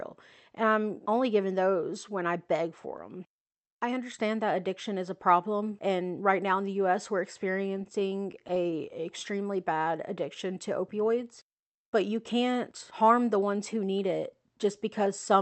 and I'm only given those when I beg for them. I understand that addiction is a problem, and right now in the US, we're experiencing a extremely bad addiction to opioids, but you can't harm the ones who need it just because some